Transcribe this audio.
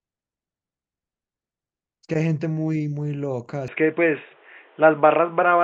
que hay gente muy, muy loca. Es que, pues, las barras bravas